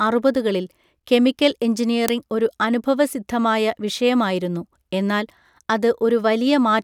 അറുപതുകളിൽ chemical engineering ഒരു അനുഭവസിദ്ധമായ വിഷയമായിരുന്നു എന്നാൽ അത് ഒരു വലിയ